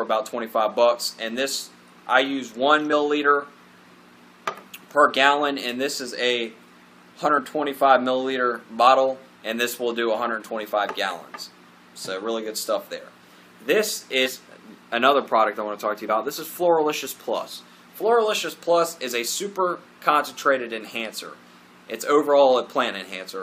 about 25 bucks and this I use one milliliter per gallon, and this is a 125 milliliter bottle, and this will do 125 gallons. So really good stuff there. This is another product I want to talk to you about. This is Floralicious Plus. Floralicious Plus is a super concentrated enhancer. It's overall a plant enhancer.